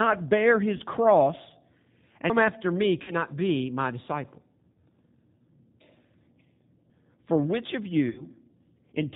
not bear his cross and come after me cannot be my disciple. For which of you,